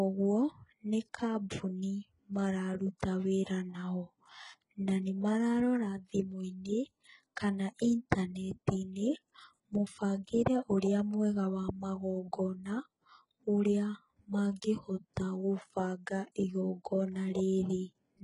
Kwoguo, nĩ kambuni mararuta wĩra nao. Na nĩ mararora thimũ-inĩ, kana intaneti-inĩ, mũbangĩre ũrĩa mwega wa magongona, ũrĩa mangĩhota gũbanga igongona rĩrĩ